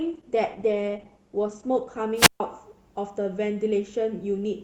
that there was smoke coming out of the ventilation unit